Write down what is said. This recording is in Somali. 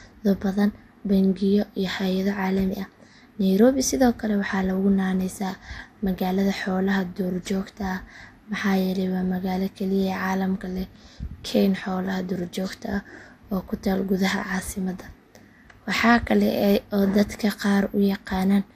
badan, bangiyo iyo hay’ado caalami ah. Nairobi sidoo kale waxaa lagu naanaysaa magaalada xoolaha duurjoogta ah maxaa yeelay waa magaalada keliya ee caalamka leh kayn xoolaha duurjoogta ah oo ku taal gudaha caasimad. Waxaa kale oo dadka qaar u yaqaanaan